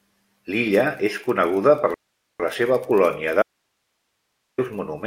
L'illa és coneguda per la seva colònia seus monuments